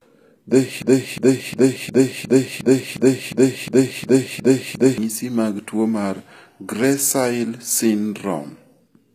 The Ranyisi mag tuwo mar GRACILE syndrome.